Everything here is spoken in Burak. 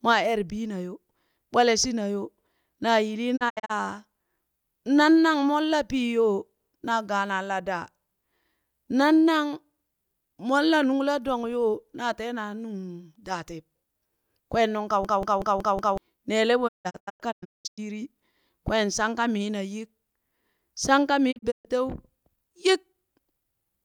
mwaa ere biina yo, ɓwele shina yo, naa yilii nayaa nan nang mon la pii yo naa gaanan la daa nan nang mon la nung la dong yoo, naa teena nung daatib, kween nungka neeleɓon daatal ka nanghe shiiri kween shanka mii na yik. Shanka mii berteu yik,